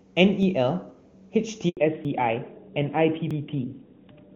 N E L H T S C I and I P P T